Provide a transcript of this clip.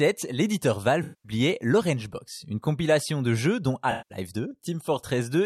l'éditeur Valve publiait l'Orange Box, une compilation de jeux dont Half-Life 2, Team Fortress 2